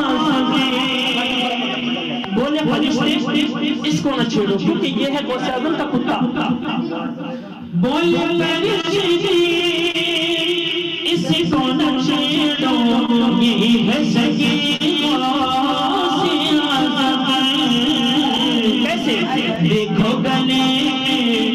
کو نہ چھیڑو کیونکہ یہ ہے کوشچا آزم کا کتا چوڑو کیسے گلے اسی